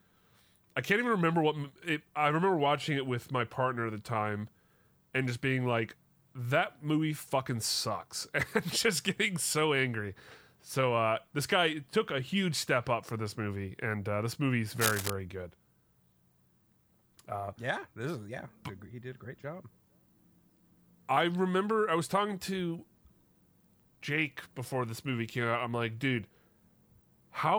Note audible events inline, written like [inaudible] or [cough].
I can't even remember what it, I remember watching it with my partner at the time, and just being like, "That movie fucking sucks," [laughs] and just getting so angry. So uh, this guy took a huge step up for this movie, and uh, this movie is very, very good. Uh, yeah, this is yeah. He did a great job. I remember I was talking to Jake before this movie came out. I'm like, dude, how